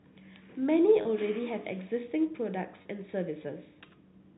many already have existing products and services